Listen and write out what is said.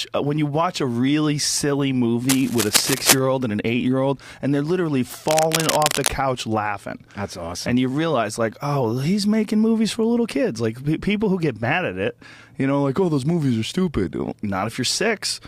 uh, when you watch a really silly movie with a six year old and an eight year old, and they're literally falling off the couch laughing. That's awesome. And you realize like, oh, he's making movies for little kids. Like people who get mad at it, you know, like oh, those movies are stupid. not if you're six.